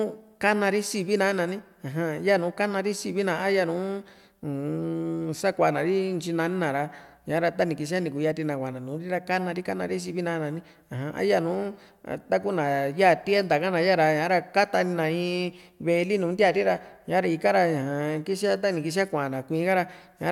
kana ri sivi na katyina ni aja yanu kana ri sivi na a yaanu um sakuana ri intyi nanina ra ñaara ta ni kisiaa ni kuyati na kua´na nùù ri ra kana ri kana ri sivi na ka´na ni aja a yanu taku na yaa tienda na yaa´ra katani na in ve´e li nùù intiari ra ika´ra ñaa kisíaa kuana kuii´n ha´ra ña´ra